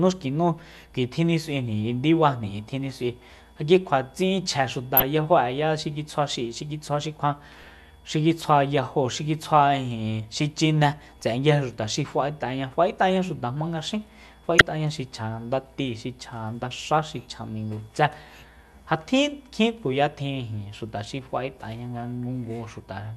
nu xki nu k'ui tjinis'uijni ndibajni k'ui tjinis'ui kikjua tsi'in chje xuta yajo'eya xi kitsjua xi'i xi kitsjua xi kjuan xi kitsjua yajo xi kitsjua xi chiné tse'e nguije xuta xi fa'et'aña fa'e'taña xuta jmanga xin ftaña xi chja ndati xi chja ndaxá xi chja ningutse ja tjin kjin tkuya tjin ijin xuta xi fa'et'aña nga ngungu xuta